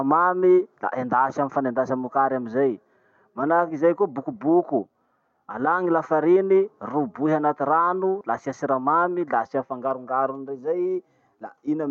siramamy la endasy amy fanendasa mokary amizay. Manahakizay koa bokoboko, alà ny lafariny, robohy anaty rano, la asia siramamy, la asia fangarongarony re zay, la iny